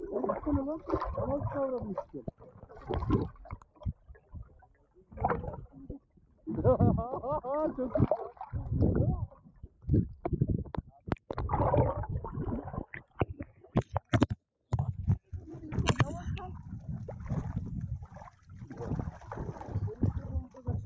Ama kavramıştım.